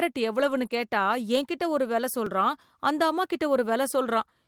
எவ்வளவுன்னு கேட்டா என்கிட்ட ஒரு வெல சொல்றான் அந்த அம்மா கிட்ட ஒரு வெல சொல்றான்,